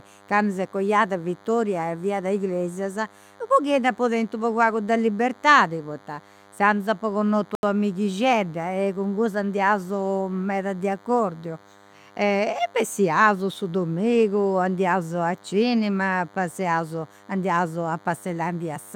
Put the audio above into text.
candu s'est coiada Vittoria fiat a Iglesias e u' pogheddu apu tentu pagu pagu de libertadi, poita inzandus apu connotu u' amighixedda e cun cussa andiaus meda diaccordiu e su dominigu, andiaus a cinema, passiaus, andiaus a passillai in bia